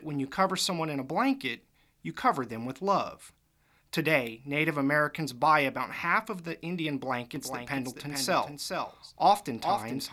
when you cover someone in a blanket, you cover them with love. Today, Native Americans buy about half of the Indian blankets that Pendleton sells, Oftentimes,